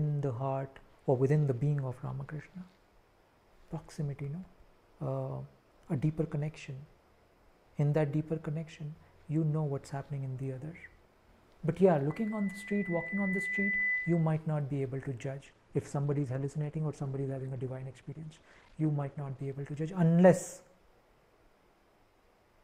the heart or within the being of Ramakrishna. Proximity, no? Uh, a deeper connection. In that deeper connection, you know what's happening in the other. But yeah, looking on the street, walking on the street, you might not be able to judge if somebody is hallucinating or somebody is having a divine experience. You might not be able to judge unless